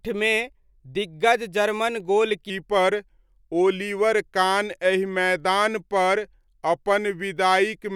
आठमे दिग्गज German goalkeeper Oliver Kahn एहि मैदानपर अपन विदाइक